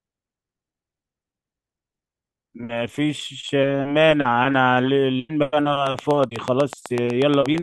ما فيش مانع أنا ال- ال- أنا فاضي خلاص يلا بينا